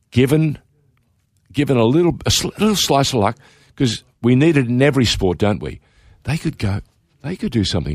given given a little a little slice of luck because we need it in every sport, don't we? They could go. They could do something